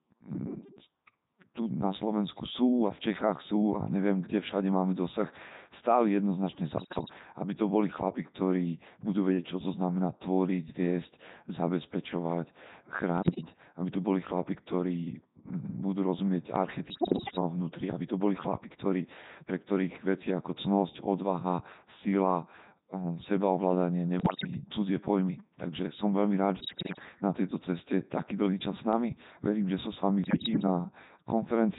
mm, tu na Slovensku sú a v Čechách sú a neviem, kde všade máme dosah, stáli jednoznačne za to, aby to boli chlapi, ktorí budú vedieť, čo to znamená tvoriť, viesť, zabezpečovať, chrániť. Aby to boli chlapi, ktorí mm, budú rozumieť archetypom vo svojom vnútri. Aby to boli chlapi, ktorí, pre ktorých veci ako cnosť, odvaha, sila, Ehm, sebaovládanie neboli cudzie pojmy. Takže som veľmi rád, že ste na tejto ceste taký dlhý čas s nami. Verím, že sa s vami vidím na konferencii